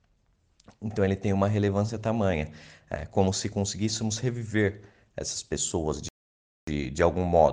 Então ele tem uma relevância tamanha, é como se conseguíssemos reviver essas pessoas de, de algum modo,